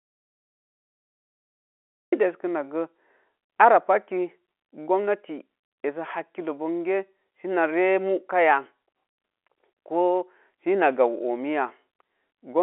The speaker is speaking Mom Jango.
ii deskənak gə arapakk i sə gomnati essə hakkilo bonge na ree muuka ya? Koo sə na gau oomiya?